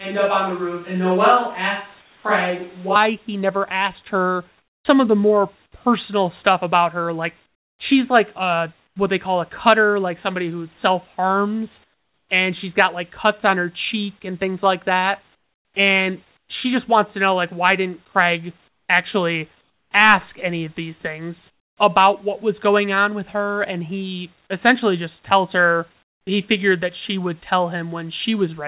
end up on the roof and noelle asks craig why he never asked her some of the more personal stuff about her like she's like a what they call a cutter like somebody who self-harms and she's got like cuts on her cheek and things like that and she just wants to know, like, why didn't Craig actually ask any of these things about what was going on with her? And he essentially just tells her he figured that she would tell him when she was